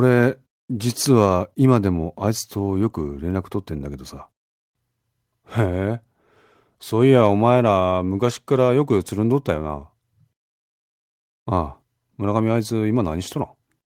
俺、実は今でもあいつとよく連絡取ってんだけどさ。へえ。そういや、お前ら昔からよくつるんどったよな。ああ、村上あいつ今何しとら